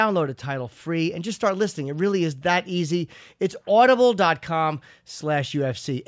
download a title free, and just start listening. It really is that easy. It's audible.com slash UFC,